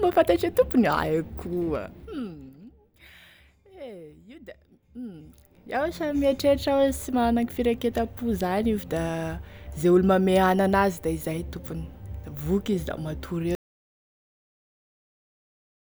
mahafantatry e tompony aia koa hum a io da hum iaho sa mieritreritry hoe sy managny firanketampo zany io fa da izay olo manome hany an'azy da izy e tompony da voky izy da matory